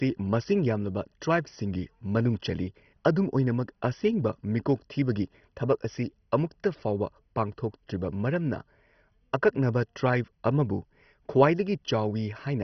ꯃꯁꯤꯡ ꯌꯥꯝꯂꯕ ꯇ꯭ꯔꯥꯏꯕꯁꯤꯡꯒꯤ ꯃꯅꯨꯡ ꯆꯜꯂꯤ ꯑꯗꯨꯝ ꯑꯣꯏꯅꯃꯛ, ꯑꯁꯦꯡꯕ ꯃꯤꯀꯣꯛ ꯊꯤꯕꯒꯤ ꯊꯕꯛ ꯑꯁꯤ ꯑꯃꯨꯛꯇ ꯐꯥꯎꯕ ꯄꯥꯡꯊꯣꯛꯇ꯭ꯔꯤꯕ ꯃꯔꯝꯅ ꯑꯀꯛꯅꯕ ꯇ꯭ꯔꯥꯏꯕ ꯑꯃꯕꯨ ꯈ꯭ꯋꯥꯏꯗꯒꯤ ꯆꯥꯎꯏ ꯍꯥꯏꯅ